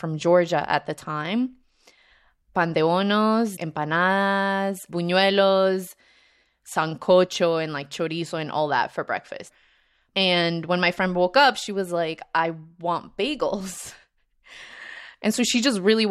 from Georgia at the time, pandebonos, empanadas, buñuelos, sancocho, and like chorizo and all that for breakfast. And when my friend woke up, she was like, I want bagels. and so she just really